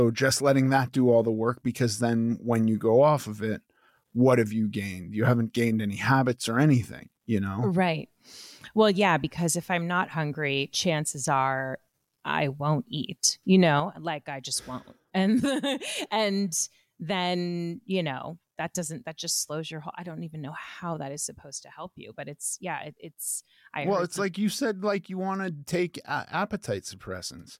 just letting that do all the work because then when you go off of it, what have you gained? You haven't gained any habits or anything, you know? Right. Well, yeah, because if I'm not hungry, chances are I won't eat, you know, like I just won't. And, and then, you know, that doesn't that just slows your whole i don't even know how that is supposed to help you but it's yeah it, it's I well it's like you said like you want to take appetite suppressants